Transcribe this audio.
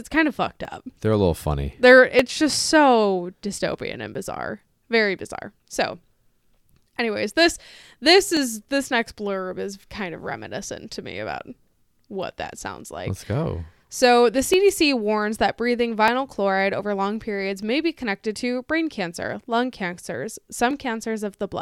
it's kind of fucked up. They're a little funny. They're it's just so dystopian and bizarre, very bizarre. So, anyways, this this is this next blurb is kind of reminiscent to me about what that sounds like. Let's go. So, the CDC warns that breathing vinyl chloride over long periods may be connected to brain cancer, lung cancers, some cancers of the